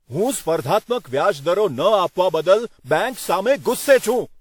હું સ્પર્ધાત્મક વ્યાજ દરો ન આપવા બદલ બેંક સામે ગુસ્સે છું.